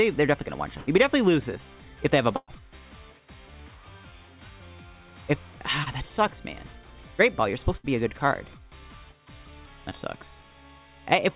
They, they're definitely going to one-shot me. We definitely lose this if they have a boss. If... Ah, that sucks, man. Great Ball, you're supposed to be a good card. That sucks. Eh, if